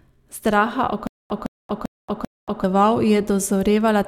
Zdraha, o pripovedoval, je dozorevala